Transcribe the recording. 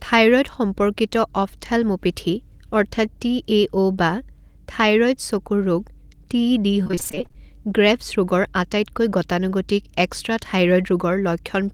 thyroid সম্পৰ্কিত ophthalmopathy অৰ্থাৎ T A O বা থাইৰয়ড চকুৰ ৰোগ টি ই ডি হৈছে গ্ৰেভছ ৰোগৰ আটাইতকৈ গতানুগতিক এক্সট্ৰাথাইৰয়ড ৰোগৰ লক্ষণ